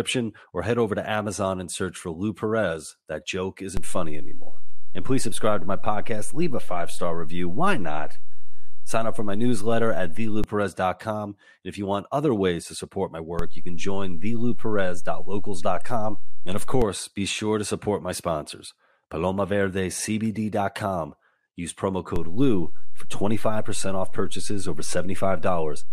description or head over to Amazon and search for Lou Perez, That Joke Isn't Funny Anymore. And please subscribe to my podcast, leave a five star review. Why not? Sign up for my newsletter at thelouperez.com. And if you want other ways to support my work, you can join thelouperez.locals.com. And of course, be sure to support my sponsors palomaverdecbd.com. Use promo code LOU for 25% off purchases over $75